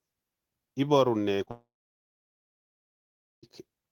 Iporu nr